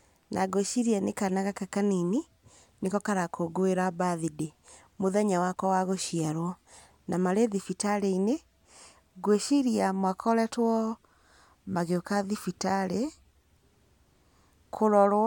Na ngwĩciria nĩ kana gaka kanini nĩko karakũngũĩra birthday, mũthenya wako wa gũciarwo. Na marĩ thibitarĩ-inĩ, ngwĩciria makoretwomagĩũka thibitarĩ-inĩ, kũrorwo,